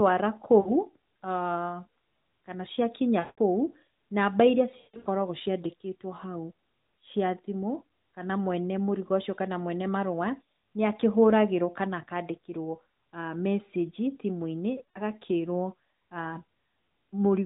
Watwara kũu kana ciakinya kũu namba irĩa cigĩkoragwo ciandĩkĩtwo hau cia thimũ, kana mwene mũrigo ũcio kana mwene marũa nĩakĩhũragĩrwo kana akaandĩkĩrwo message thimũ-inĩ, agakĩrwo mũrigo